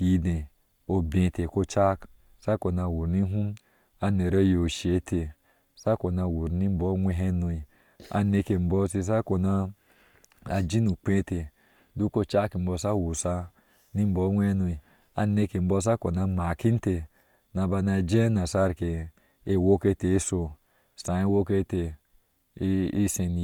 inidee obee then kocak sha kpena wur ni hum aner oye oshe eteh sha kpena wur ni mbɔɔ ajwe hanoi aneke mboo shisha kpena, jiin ukpiin eteh duk ocak mbɔɔ sha wusha nimbɔɔ a nwe hano, aneke bɔɔsha kpena ma'ak inteh na kpen jɛɛ nasar ke wor eteh shi shoo, shaha wor eteh ishoni